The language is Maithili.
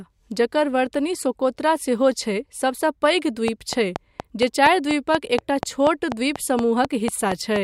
जकर वर्तनी सोकोत्रा सेहो छै, सभसँ पैघ द्वीप छै, जे चारि द्वीपक एकटा छोट द्वीपसमूहक हिस्सा छै।